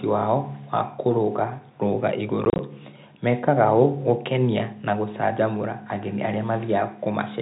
wao wa kũrũgarũga igũrũ, mekaga ũũ gũkenia na gũcanjamũra ageni arĩa mathiaga kũmacerera.